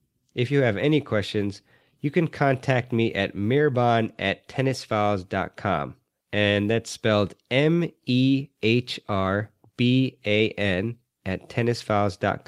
if you have any questions, you can contact me at mehrban at tennisfiles.com. And that's spelled M E H R B A N at tennisfiles.com.